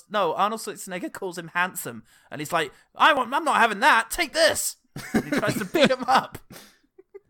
No, Arnold Schwarzenegger calls him handsome, and he's like, "I want. I'm not having that. Take this." he tries to beat him up.